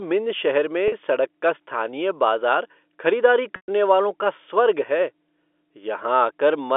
Minh शहर में सड़क का स्थानीय बाजार खरीदारी करने वालों का स्वर्ग है। यहाँ आ कर